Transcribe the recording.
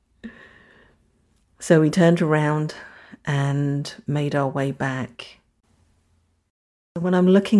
So we turned around and made our way back. When I'm looking